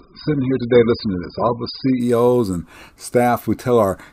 sitting here today listening to this, all of us CEOs and staff, we tell our